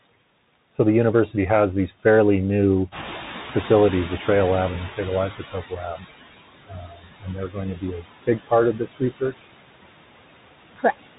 So the university has these fairly new facilities, the TRAIL Lab and the Stable Isotope Lab, um, and they're going to be a big part of this research? Correct,